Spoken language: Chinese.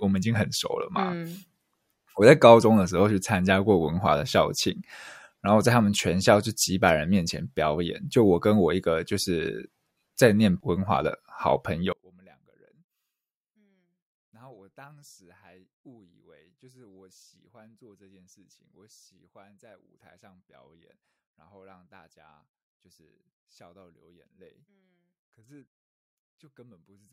我们已经很熟了嘛。我在高中的时候去参加过文华的校庆，然后在他们全校就几百人面前表演，就我跟我一个就是在念文华的好朋友，我们两个人。嗯，然后我当时还误以为就是我喜欢做这件事情，我喜欢在舞台上表演，然后让大家就是笑到流眼泪。嗯，可是。就根本不是这